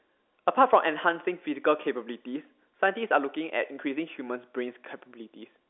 apart from enhancing physical capabilities scientists are looking at increasing human's brain capabilities